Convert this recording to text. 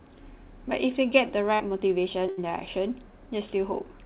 but if they get the right motivation and direction there's still hope